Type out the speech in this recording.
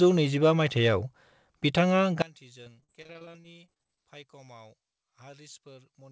1925 माइथायाव, बिथाङा गान्धीजों केरालानि भाइक'माव हारिजफोर मन्दिराव